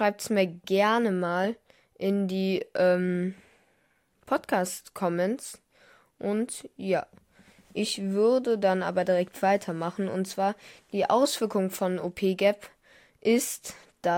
schreibt es mir gerne mal in die ähm, Podcast-Comments. Und ja, ich würde dann aber direkt weitermachen. Und zwar die Auswirkung von OP-Gap ist,